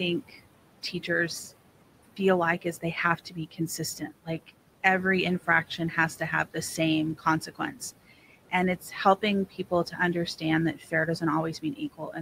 think teachers feel like is they have to be consistent like every infraction has to have the same consequence and it's helping people to understand that fair doesn't always mean equal in the world